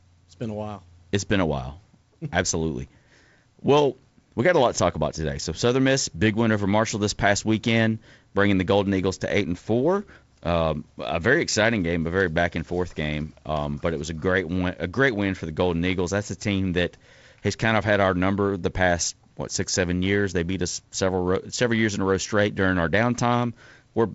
It's been a while. It's been a while. Absolutely. Well, we got a lot to talk about today. So Southern Miss, big win over Marshall this past weekend, bringing the Golden Eagles to eight and four. Um, a very exciting game, a very back and forth game, um, but it was a great win, a great win for the Golden Eagles. That's a team that has kind of had our number the past what six seven years. They beat us several several years in a row straight during our downtime. We're